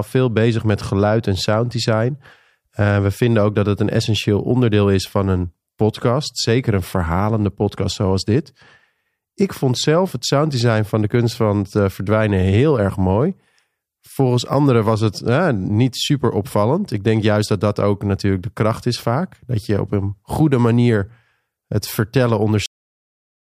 veel bezig met geluid en sounddesign. Eh, we vinden ook dat het een essentieel onderdeel is van een podcast. Zeker een verhalende podcast zoals dit. Ik vond zelf het sounddesign van de kunst van het eh, verdwijnen heel erg mooi. Volgens anderen was het niet super opvallend. Ik denk juist dat dat ook natuurlijk de kracht is vaak. Dat je op een goede manier het vertellen ondersteunt